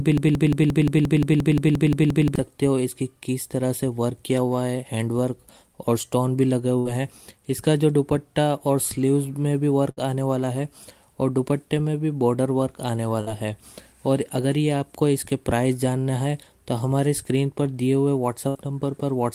सकते हो इसकी किस तरह से वर्क किया हुआ है हैंडवर्क और स्टोन भी लगे हुए हैं इसका जो दुपट्टा और स्लीव्स में भी वर्क आने वाला है और दुपट्टे में भी बॉर्डर वर्क आने वाला है और अगर ये आपको इसके प्राइस जानना है तो हमारे स्क्रीन पर दिए हुए व्हाट्सअप नंबर पर व्हाट्सअप